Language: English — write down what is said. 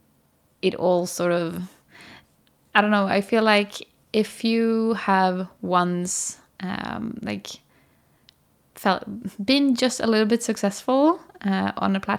it all sort of I don't know, I feel like if you have once um like felt been just a little bit successful uh, on a